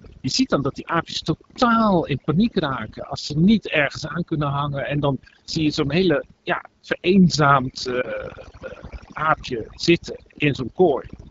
je ziet dan dat die aapjes totaal in paniek raken. Als ze niet ergens aan kunnen hangen. En dan zie je zo'n hele ja, vereenzaamd eh, aapje zitten in zo'n kooi.